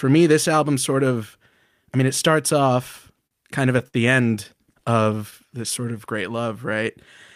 for me, this album sort of, I mean, it starts off kind of at the end of this sort of great love, right?